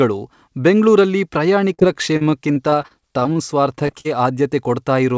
ಬೆಂಗ್ಳೂರಲ್ಲಿ ಪ್ರಯಾಣಿಕ್ರ ಕ್ಷೇಮಕ್ಕಿಂತ ತಮ್ ಸ್ವಾರ್ಥಕ್ಕೇ ಆದ್ಯತೆ ಕೊಡ್ತಾ